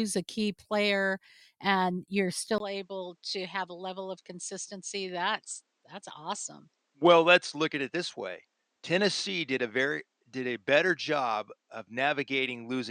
lose a key player and you're still able to have a level of consistency. That's that's awesome. Well, let's look at it this way. Tennessee did a very did a better job of navigating losing